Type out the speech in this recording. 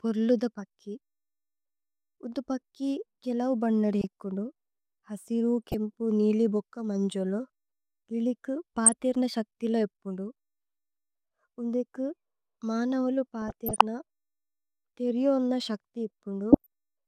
പന്ജിപോര്ലുധ പക്കി ഉദു പക്കി കേലൌ। ബന്നദി ഇക്കുന്ദു ഹസിരു കേമ്പു നീലി ബോക്ക। മന്ജുലു ഗിലി കു പഥേര്ന ശക്തില ഏക്പുന്ദു। ഉദേ കു മനവലു പഥേര്ന തേരിയോന്ന ശക്തി। ഏക്പുന്ദു